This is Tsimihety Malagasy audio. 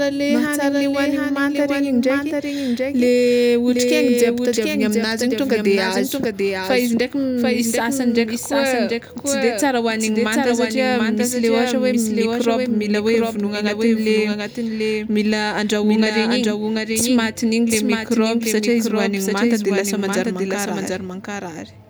Mahatsara le hagniny le hoagniny manta regny igny ndraiky le otrikaina le otrikaigny ze ampitadiaviny aminazy igny tonga de azo, fa izy ndraiky i sasany ndraiky koa tsy de tsara hoagniny manta satria misy le ohatra hoe mikraoba mila hoe vonoina agnatinle mila andrahoagna regny igny tsy matin'igny le mikraoba satria izy hoagniny manta de lasa manjary mankarary.